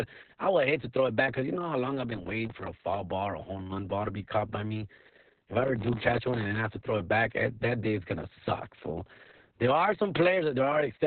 I would hate to throw it back because you know how long I've been waiting for a foul ball or a home run ball to be caught by me. If I ever do catch one and then have to throw it back, eh, that day it's gonna suck, fool. There are some players that there are